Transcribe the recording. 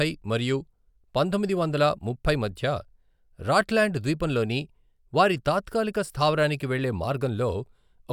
మరియు పంతొమ్మిది వందల ముప్పై మధ్య రాట్ల్యాండ్ ద్వీపంలోని వారి తాత్కాలిక స్థావరానికి వెళ్లే మార్గంలో